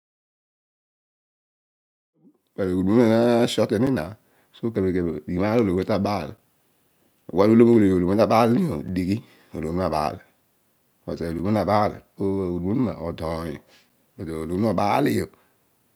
amem ologhi onuma na bebh pa aghuduin onuma na short ni na. so kamem kamem dighi maar lo ologhi onuma kabaal. obho ologhi onuma tabaal ni bho dighi ologhi onuma abaal. because ologhi onuma obadio.